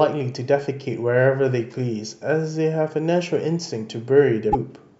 likely to defecate wherever they please as they have a natural instinct to bury their poop